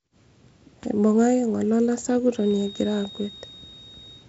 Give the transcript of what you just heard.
eibung'aki ngole olasakutoni egira akwet